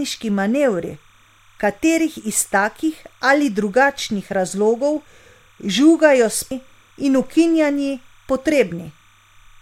manevri, v katerih iz takih ali drugačnih razlogov žugajo s in ukinjanji, potrebni.